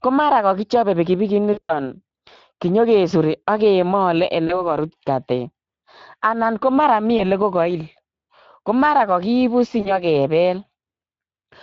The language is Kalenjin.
ko mara ko kakichape pikipiki initoon kinyokesore age malee ole karuut katet anan ko maraa Mii ole kail ko maraa kakiibu sinyokebel